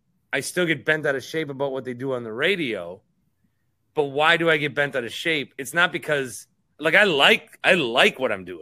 I still get bent out of shape about what they do on the radio. But why do I get bent out of shape? It's not because like I like I like what I'm